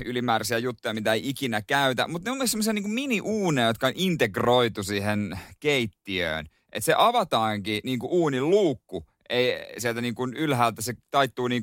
ylimääräisiä juttuja, mitä ei ikinä käytä. Mutta ne on myös semmoisia niin mini-uuneja, jotka on integroitu siihen keittiöön. Että se avataankin niin kuin uunin luukku ei, sieltä niin kuin ylhäältä se taittuu niin